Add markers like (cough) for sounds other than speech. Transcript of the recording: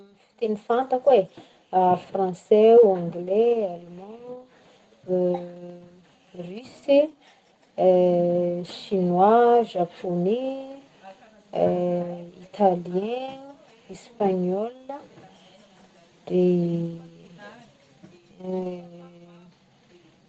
(hesitation) Fitegny fantako e (hesitation) Français o, anglais, allemand, (hesitation) russe, (hesitation) chinois, japonais (hesitation) italien ô, espagnol a, (hesitation) de (hesitation)